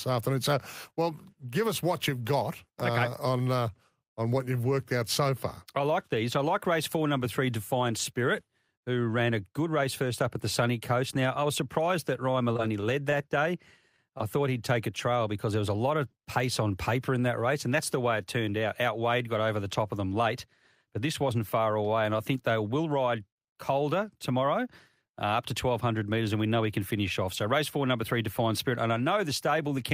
afternoon. So, well, give us what you've got uh, on uh, on what you've worked out so far. I like these. I like race four, number three, Defiant Spirit, who ran a good race first up at the Sunny Coast. Now, I was surprised that Ryan Maloney led that day. I thought he'd take a trail because there was a lot of pace on paper in that race, and that's the way it turned out. Outweighed got over the top of them late, but this wasn't far away, and I think they will ride colder tomorrow. Uh, up to 1200 metres, and we know he can finish off. So, race four, number three, Defiant Spirit. And I know the stable, the